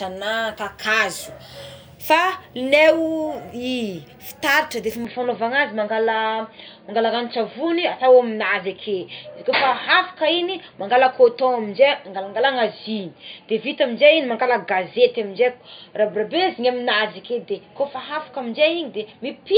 na kakazo fa le fitaratra de fomba fanaovana azy mangala mangala ranotsavony atao amignazy akeo refa afaka igny mangala coton amizay angalana izy igny vita amizay mangala gazety aminjay rabirabezina amignazy ake kôfa afaka aminjay igny de